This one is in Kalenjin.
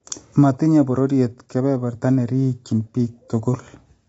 Matinye bororyet kebebertab nerikyiin biik tugul